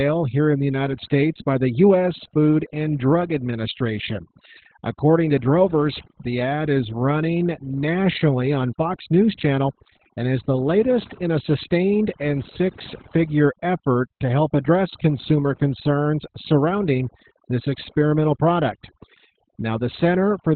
here in the United States by the U.S. Food and Drug Administration. According to Drovers, the ad is running nationally on Fox News Channel and is the latest in a sustained and six figure effort to help address consumer concerns surrounding this experimental product. Now, the Center for